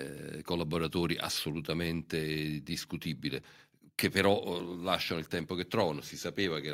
eh, collaboratori assolutamente discutibile che però oh, lasciano il tempo che trovano. Si sapeva che